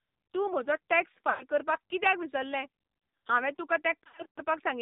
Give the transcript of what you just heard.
तूं म्हजो tax file करपाक कित्याक विसरलें? हांवें तुका तें काल करपाक